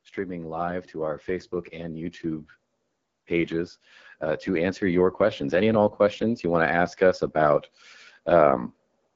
streaming live to our Facebook and YouTube pages uh, to answer your questions. Any and all questions you want to ask us about um,